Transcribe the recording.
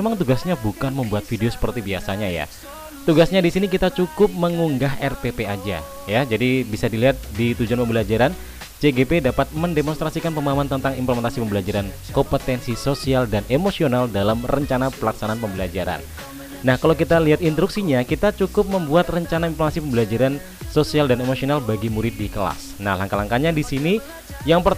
memang tugasnya bukan membuat video seperti biasanya ya Tugasnya di sini kita cukup mengunggah RPP aja ya. Jadi bisa dilihat di tujuan pembelajaran CGP dapat mendemonstrasikan pemahaman tentang implementasi pembelajaran kompetensi sosial dan emosional dalam rencana pelaksanaan pembelajaran. Nah, kalau kita lihat instruksinya, kita cukup membuat rencana implementasi pembelajaran sosial dan emosional bagi murid di kelas. Nah, langkah-langkahnya di sini, yang pertama